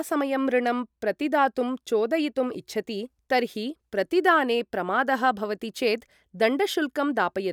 यथासमयम् ऋणं प्रतिदातुं चोदयितुम् इच्छति, तर्हि प्रतिदाने प्रमादः भवति चेत् दण्डशुल्कं दापयतु।